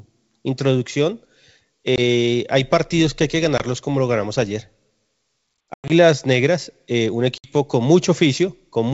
introducción. Eh, hay partidos que hay que ganarlos como lo ganamos ayer. Águilas Negras, eh, un equipo con mucho oficio, con